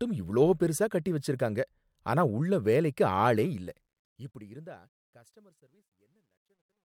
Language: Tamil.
மட்டும் இவ்ளோ பெருசா கட்டி வச்சிருக்காங்க, ஆனா உள்ள வேலைக்கு ஆளே இல்ல, இப்படி இருந்தா கஸ்டமர் சர்வீஸ் என்ன லட்சணத்துல